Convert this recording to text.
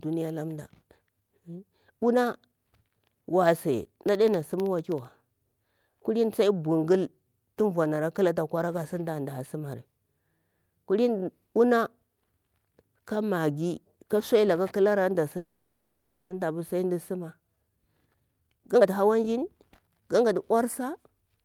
duniya ala mda una wase mda ade a simni wa kuhini sai bungul natu vua dana ƙalata kwata kada sinta antu mda simari kaliri una ka maggi suyar laka ƙalara sai mda suma ga ghatu hawan jini ga ghatu ursa